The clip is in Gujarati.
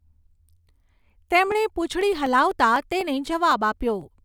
તેમણે પૂંછડી હલાવતાં તેને જવાબ આપ્યો.